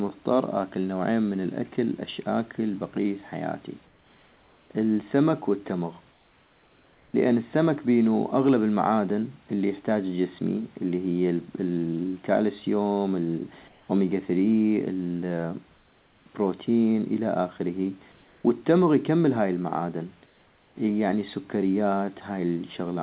مظطر اكل نوعين من الاكل اش اكل بقية حياتي ؟- السمك والتمغ -لان السمك بينو اغلب المعادن الي يحتاجا جسمي، الي هي ال الكالسيوم الاوميكا ثري البروتين الى اخره، والتمغ يكمل هاي المعادن، يعني السكريات هاي الشغلات